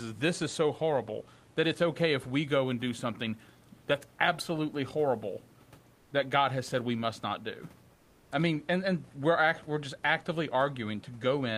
is this is so horrible that it's okay if we go and do something that's absolutely horrible that God has said we must not do. I mean, and, and we're act, we're just actively arguing to go in